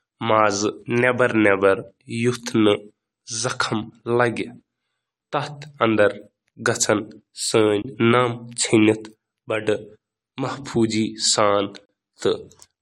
ہموار کرنہٕ خٲطرٕ کٔرِو کیل فایلُک استعمال، ہمیشہٕ أکِس طرفس منٛز دٲخل گژھن، تہٕ یقینی بنٲوِو زِ زانٛہہ تہِ کٔرِو نہٕ پنٕنۍ کیوٹیکل ژٹِتھ یا پتھ کُن دبٲوِتھ تِکیازِ امہ سۭتۍ ہیکہِ انفیکشن گژھِتھ۔ خۄشٕک تہٕ پھُٹُن رُکاونہٕ خٲطرٕ کٔرِو پتہٕ پنٕنۍ